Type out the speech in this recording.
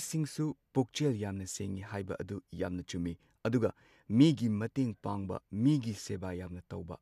ꯃꯤꯁꯤꯡꯁꯨ ꯄꯨꯛꯆꯦꯜ ꯌꯥꯝꯅ ꯁꯦꯡꯉꯤ ꯍꯥꯏꯕ ꯑꯗꯨ ꯌꯥꯝꯅ ꯆꯨꯝꯃꯤ꯫ ꯑꯗꯨꯒ ꯃꯤꯒꯤ ꯃꯇꯦꯡ ꯄꯥꯡꯕ ꯃꯤꯒꯤ ꯁꯦꯕꯥ ꯌꯥꯝꯅ ꯇꯧꯕ